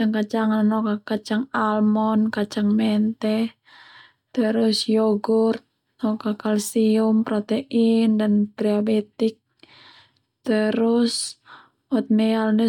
kacangan nanok ka kacang almond kacang mente terus yougurt noka kalsium protein dan treabetik terus outmel ndia